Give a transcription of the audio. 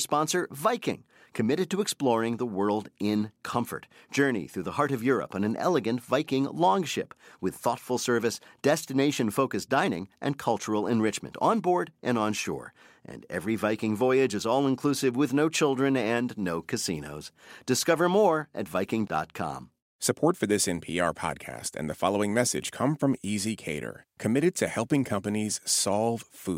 sponsor Viking, committed to exploring the world in comfort. Journey through the heart of Europe on an elegant Viking longship with thoughtful service, destination focused dining, and cultural enrichment on board and on shore. And every Viking voyage is all inclusive with no children and no casinos. Discover more at Viking.com. Support for this NPR podcast and the following message come from ezCater, committed to helping companies solve food.